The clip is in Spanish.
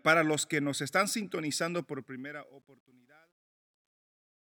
Para los que nos están sintonizando por primera oportunidad, somos la Iglesia